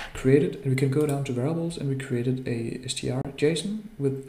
created and we can go down to variables and we created a str json with